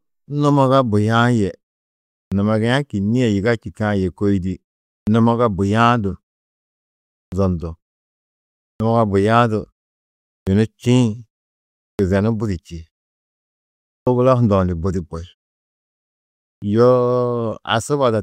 numaga buya-ã yê numagiã kînnie yiga čîkã yê kôi di, numaga buya-ã du zondu. Numaga buya-ã du yunu čîĩ kizenu budi čî. Dubulo hundã ni budi bui. Yoo asuba ada